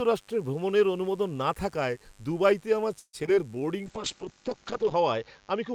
যুক্তরাষ্ট্রে ভ্রমণের অনুমোদন না থাকায় দুবাইতে আমার ছেলের বোর্ডিং পাস প্রত্যাখ্যাত হওয়ায় আমি খুব